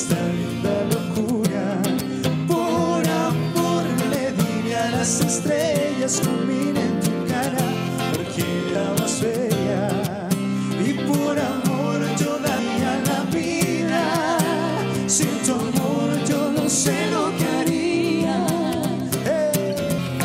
esta linda locura. Por amor le diría a las estrellas iluminen tu cara, porque eres la más bella. Y por amor yo daría la vida sin tu amor lo que